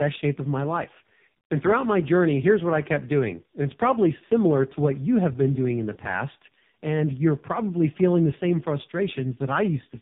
best shape of my life. And throughout my journey, here's what I kept doing. And it's probably similar to what you have been doing in the past and you're probably feeling the same frustrations that I used to